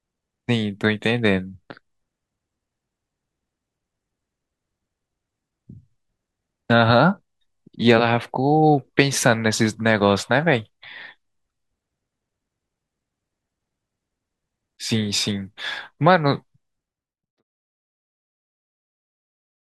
Sim, tô entendendo. Aham. E ela já ficou pensando nesses negócios, né, velho? Sim, sim. Mano, Tô ligado. Nunca me aconteceu algo do,